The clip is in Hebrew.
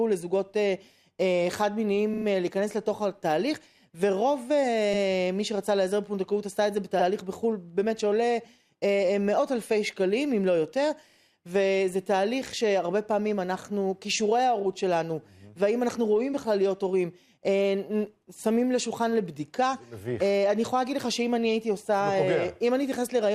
לזוגות אה, אה, חד מיניים אה, להיכנס לתוך התהליך, ורוב אה, מי שרצה להיעזר בפונדקאות עשה את זה בתהליך בחו"ל, באמת שעולה אה, מאות אלפי שקלים, אם לא יותר, וזה תהליך שהרבה פעמים אנחנו, כישורי ההורות שלנו, והאם אנחנו רואים בכלל להיות הורים, אה, שמים לשולחן לבדיקה. מביך. אה, אני יכולה להגיד לך שאם אני הייתי עושה... אם אני אתייחס להיריון